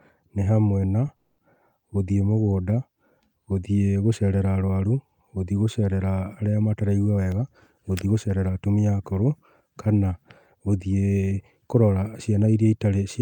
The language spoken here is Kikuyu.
nĩ hamwe na, gũthiĩ mũgũnda, gũthiĩ gũcerera arwaru, gũthiĩ gũcerera arĩa mataraigua wega, gũthiĩ gũcerera atumia akũrũ, kana, gũthiĩ kũrora ciana iria itari,